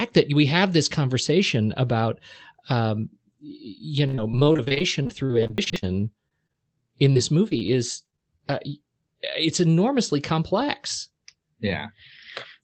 that we have this conversation about um, you know motivation through ambition in this movie is uh, it's enormously complex yeah.